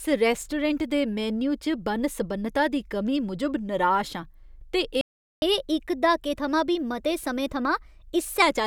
restaurant दे menu च बन्न सबन्नता दी कमी मूजब नराश आं ते एह् इक द्हाके थमां बी मते समें थमां इस्सै